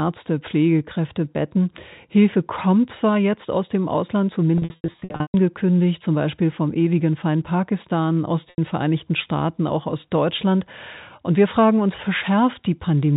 Ärzte, Pflegekräfte, Betten. Hilfe kommt zwar jetzt aus dem Ausland, zumindest ist sie angekündigt, zum Beispiel vom ewigen Feind Pakistan, aus den Vereinigten Staaten, auch aus Deutschland. Und wir fragen uns, verschärft die Pandemie